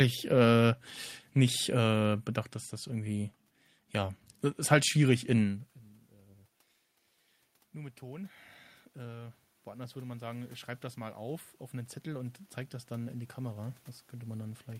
tatsächlich äh, nicht äh, bedacht, dass das irgendwie, ja, ist halt schwierig in, in äh, nur mit Ton. Äh, woanders würde man sagen, schreibt das mal auf, auf einen Zettel und zeigt das dann in die Kamera. Das könnte man dann vielleicht